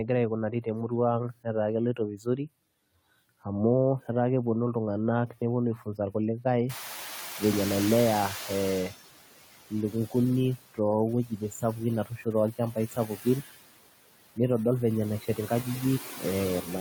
enegira aikunarii naa keloito vizuri kepuonuu ilntunganak aitengen irkulie venye nailea ilukunguni to wuejitin sapukin nitodol venye nashet inkajijik